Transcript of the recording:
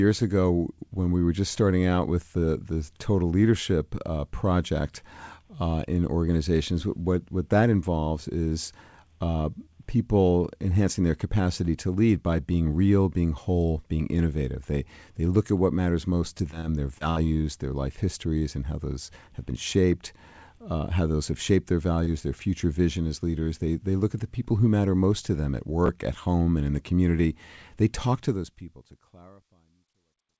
years ago, when we were just starting out with the, the Total Leadership uh, Project uh, in organizations, what, what that involves is uh, people enhancing their capacity to lead by being real, being whole, being innovative. They they look at what matters most to them, their values, their life histories, and how those have been shaped uh, how those have shaped their values, their future vision as leaders. They, they look at the people who matter most to them at work, at home, and in the community. They talk to those people to clarify mutual expectations